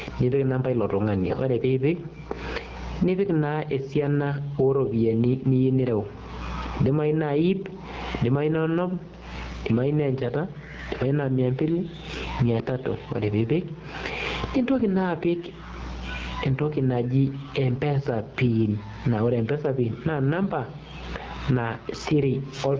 Nipik inamba ilo tung'ani, ore pipik, nipik naa esiana oropiyiani niu nireu. Idimayu na ip, idimayu na onom, idimayu nenchata, idimayu na mia mbili, mia tatu. Ore pipik, nintoki naapik entoki naji M-PESA pin. Na ore M-PESA pin ,na siri